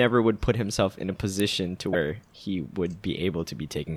never would put himself in a position to where he would be able to be taken